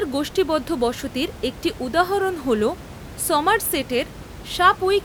গোষ্ঠীবদ্ধ বসতির একটি উদাহরণ হলো সমারসেটের শাপউইক